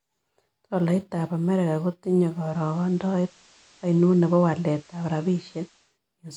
Tolaitap amerika kotinye karogendoet ainon ne po waletap rabisyek